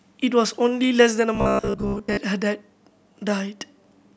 it was only less than a month ago that her dad died